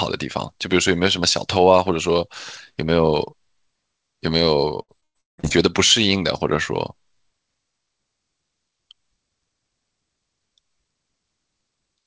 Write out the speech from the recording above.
好的地方？就比如说有没有什么小偷啊，或者说有没有有没有你觉得不适应的，或者说